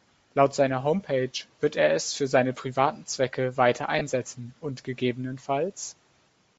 Laut seiner Homepage wird er es für seine privaten Zwecke weiter einsetzen und ggf.